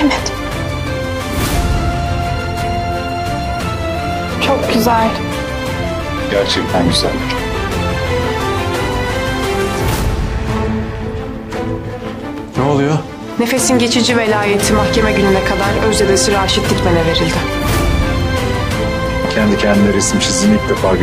Bilemedim. Çok güzel. Gerçekten güzel. Ne oluyor? Nefes'in geçici velayeti mahkeme gününe kadar Özdedesi Raşit Dikmen'e verildi. Kendi kendine resim çizdiğini ilk defa